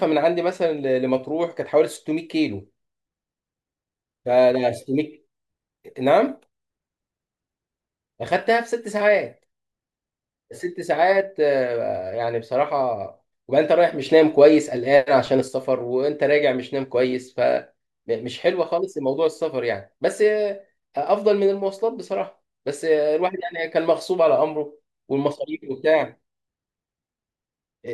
من عندي مثلا ل- لمطروح كانت حوالي 600 كيلو فانا 600 نعم اخدتها في ست ساعات ست ساعات آه، يعني بصراحة وبقى انت رايح مش نايم كويس قلقان عشان السفر وانت راجع مش نايم كويس فمش حلوة خالص موضوع السفر يعني بس آه، افضل من المواصلات بصراحة بس آه، الواحد يعني كان مغصوب على امره والمصاريف وبتاع آه،